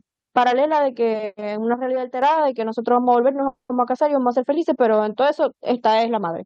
paralela de que, en una realidad alterada de que nosotros vamos a volver, nos vamos a casar y vamos a ser felices, pero en todo eso, esta es la madre.